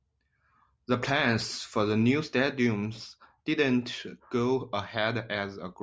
The plans for the new stadium did not go ahead as